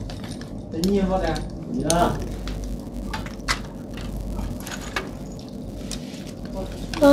你你走